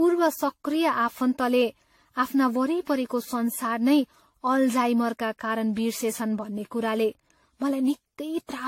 पूर्व सक्रिय आफन्तले आफ्ना वरिपरिको संसार नै अलजाइमरका कारण बिर्सेछन् भन्ने कुराले मलाई निकै